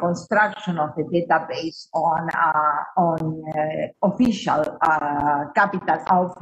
construction of the database on, uh, on uh, official uh, capital outflows